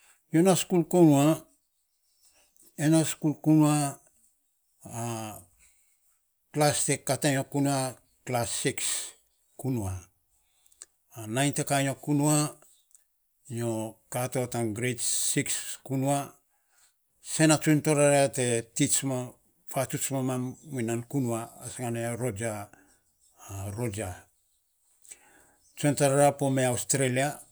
Nyo nainy sikul kunua, nyo te nai sikul kunua a, klas te kat anyo kunua, klas aunom, kunua, sen a tsoiny torara te fatsuts mamam unia kunua, asang ya roger a roger. Tsoiny torara poe me australia